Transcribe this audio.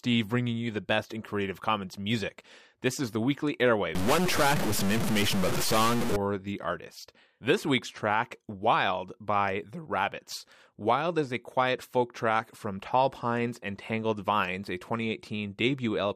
Steve, bringing you the best in Creative Commons music. This is the weekly airwave, one track with some information about the song or the artist. This week's track, Wild by The Rabbits. Wild is a quiet folk track from Tall Pines and Tangled Vines, a 2018 debut